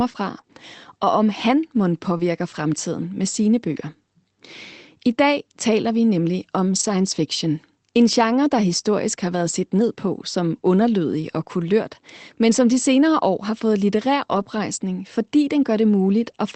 fra, og om han må påvirker fremtiden med sine bøger. I dag taler vi nemlig om science fiction – en genre, der historisk har været set ned på som underlødig og kulørt, men som de senere år har fået litterær oprejsning, fordi den gør det muligt at